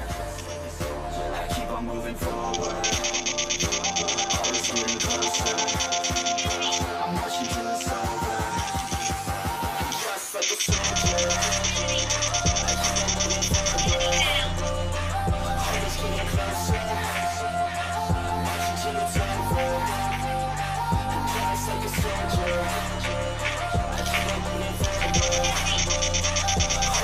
I keep on moving forward Always getting closer